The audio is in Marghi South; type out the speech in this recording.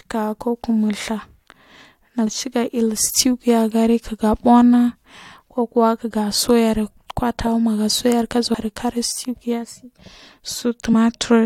umtuka ko kumur ɗha nagacin gair setewgin agari kiga fuuh na kokuwa kiga soyarri kutegu ga zuwahir kkari stewgin asi su tumatur